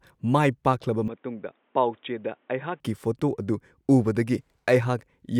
ꯃꯥꯏ ꯄꯥꯛꯂꯕ ꯃꯇꯨꯡꯗ ꯄꯥꯎꯆꯦꯗ ꯑꯩꯍꯥꯛꯀꯤ ꯐꯣꯇꯣ ꯑꯗꯨ ꯎꯕꯗꯒꯤ ꯑꯩꯍꯥꯛ